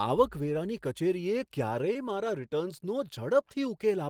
આવકવેરાની કચેરીએ ક્યારેય મારા રિટર્ન્સનો ઝડપથી ઉકેલ